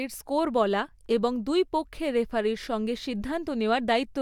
score বলা এবং দুই পক্ষের রেফারির সঙ্গে সিদ্ধান্ত নেওয়ার দায়িত্ব